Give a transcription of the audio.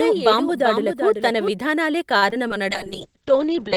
ఏడు బాంబు దాడులకు తన విధానాలే కారణమనడాన్ని టోనీ